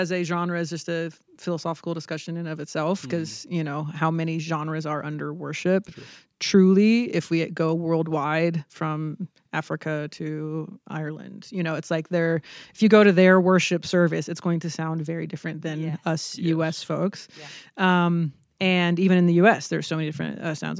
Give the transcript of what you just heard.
as a genre is just a philosophical discussion in of itself because mm-hmm. mm. you know how many genres are under worship truly if we go worldwide from africa to ireland you know it's like their if you go to their worship service it's going to sound very different than yes. us yes. us folks yeah. um, and even in the us there's so many different uh, sounds